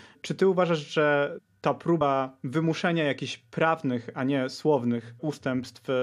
Czy ty uważasz, że ta próba wymuszenia jakichś prawnych, a nie słownych ustępstw